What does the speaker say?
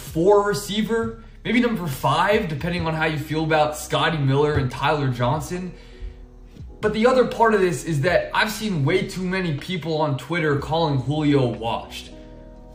four receiver, maybe number five, depending on how you feel about Scotty Miller and Tyler Johnson. But the other part of this is that I've seen way too many people on Twitter calling Julio washed.